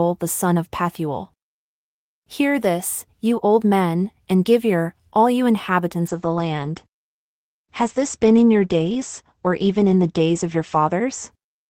the son of Pethuel. Hear this, you old men, and give ear, all you inhabitants of the land. Has this been in your days, or even in the days of your fathers?